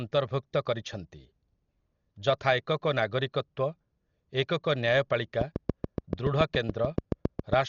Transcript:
ଅନ୍ତର୍ଭୁକ୍ତ କରିଛନ୍ତି, ଯଥା ଏକକ ନାଗରିକତ୍ୱ, ଏକକ ନ୍ୟାୟପାଳିକା, ଦୃଢ଼ କେନ୍ଦ୍ର,